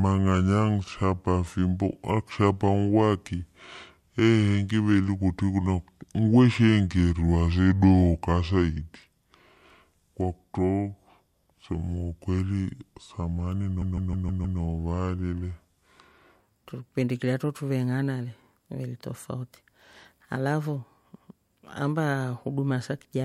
ng'anya anshapa fimbo akshapa nwaki ehe ngiveeli kutri na kutri weshe engeriwa se dooka saidi, kwakutro sema ukweli samani na uvaali le kipindi kilya trutruveng'ana le iveli trofautri alafu ambaa huduma sakijamii